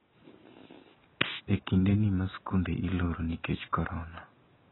E kinde ni ma skunde iloro nikech korona